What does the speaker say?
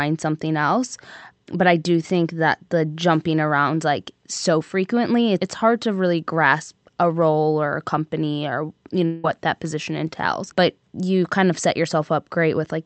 something else. But I do think that the jumping around like so frequently, it's hard to really grasp a role or a company or you what that position entails but you kind of set yourself up great with like